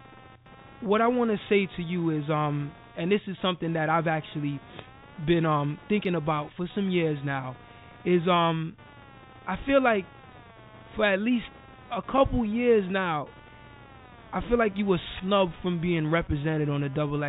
what I want to say to you is um and this is something that I've actually been um, thinking about for some years now, is um, I feel like for at least a couple years now, I feel like you were snubbed from being represented on the double